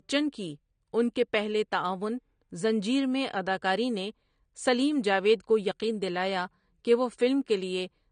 بچن کی ان کے پہلے تعاون، زنجیر میں اداکاری نے سلیم جاوید کو یقین دلایا کہ وہ فلم کے لیے